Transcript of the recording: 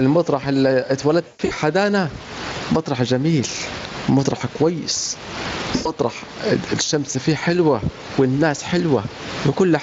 المطرح الي اتولدت فيه حدانا مطرح جميل مطرح كويس مطرح الشمس فيه حلوة والناس فيه حلوة وكل